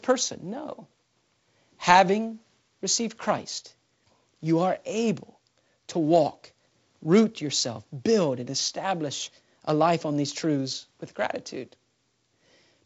person? No having received Christ, you are able to walk, root yourself, build, and establish a life on these truths with gratitude.